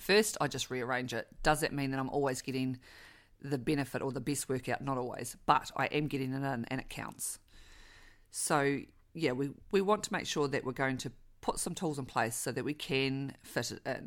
first, I just rearrange it. Does that mean that I'm always getting the benefit or the best workout, not always, but I am getting it in and it counts. So, yeah, we, we want to make sure that we're going to put some tools in place so that we can fit it in